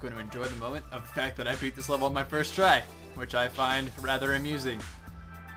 going to enjoy the moment of the fact that I beat this level on my first try, which I find rather amusing.